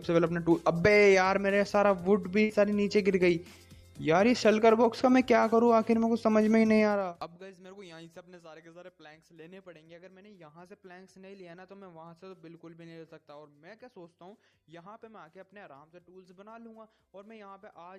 पहले अपना टू अबे यार मेरे सारा वुड भी सारी नीचे गिर गई यार ये शलकर बॉक्स का मैं क्या करूँ आखिर मेरे को समझ में ही नहीं आ रहा अब गैस मेरे को यहीं से अपने सारे के सारे प्लैंक्स लेने पड़ेंगे अगर मैंने यहाँ से प्लैंक्स नहीं लिया ना तो मैं वहाँ से तो बिल्कुल भी नहीं ले सकता और मैं क्या सोचता हूँ यहाँ पर मैं आके अपने आराम से टूल्स बना लूँगा और मैं यहाँ पर आ